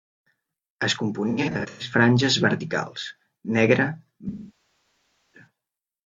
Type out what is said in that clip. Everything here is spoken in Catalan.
Es componia de tres franges verticals: negra,